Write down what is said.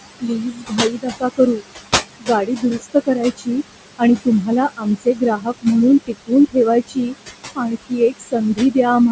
Please घाई नका करू. गाडी दुरुस्त करायची आणि तुम्हाला आमचे ग्राहक म्हणून टिकवून ठेवायची आणखी एक संधी द्या